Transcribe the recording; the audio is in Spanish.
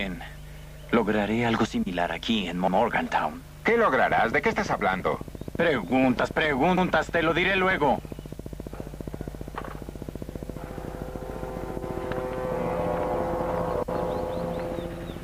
Lograré algo similar aquí en Morgantown. ¿Qué lograrás? ¿De qué estás hablando? Preguntas, preguntas, te lo diré luego.